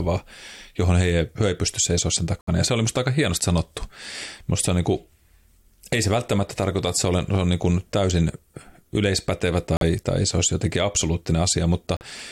oleva, johon he ei, he ei pysty seisoa sen takana. Ja se oli minusta aika hienosti sanottu. Musta se on niin kuin, ei se välttämättä tarkoita, että se on, se on niin kuin täysin yleispätevä tai, tai se olisi jotenkin absoluuttinen asia, mutta